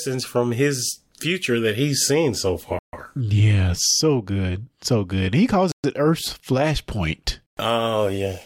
from his future that he's seen so far. Yeah, so good. So good. He calls it Earth's Flashpoint. Oh, yeah.